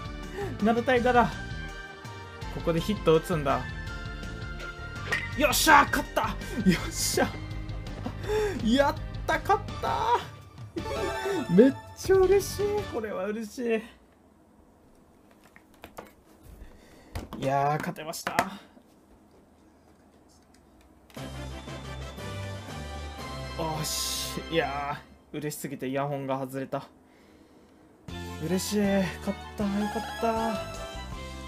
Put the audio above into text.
った7対7ここでヒット打つんだよっしゃ勝ったよっしゃやった勝っためっちゃ嬉しいこれは嬉しいいや勝てましたおしいや嬉しすぎてイヤホンが外れた嬉しい勝ったよかっ